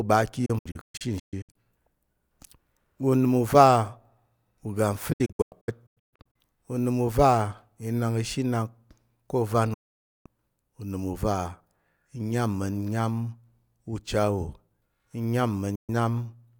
ɓa ki iya̱m nri ka̱she nzhi. Unəm u va uga fəl ìgwak ka̱t, unəm u va i nak ishi nak ko ovan unəm u va i nyám mma̱n ôvan wò. Unəm u va i nyám mma̱n nya̱m ûcha wò, i nyám mma̱n nyám